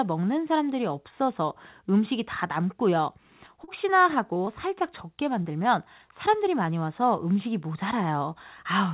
먹는 사람들이 없어서 음식이 다 남고요. 혹시나 하고 살짝 적게 만들면 사람들이 많이 와서 음식이 모자라요. 아우,